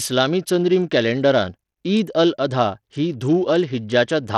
इस्लामी चंद्रीम कॅलॅण्डरांत, ईद अल अधा ही धु अल हिज्जाच्या